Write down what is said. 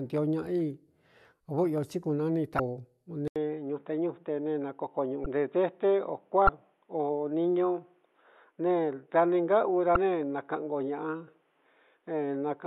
kāntio ñaꞌa i váꞌo ō tsí kūnani o ne ñuꞌte ñute ne nakoko ñuꞌu ntē dete ō kuáꞌa o niñu ne da ni ngá ura ne nakaꞌan nko ñāꞌa nakaꞌan